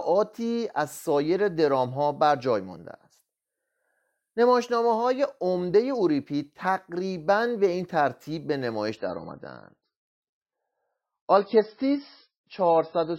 قطعاتی از سایر درام ها بر جای مانده است نمایشنامه های عمده اوریپی تقریبا به این ترتیب به نمایش در آمدند آلکستیس 438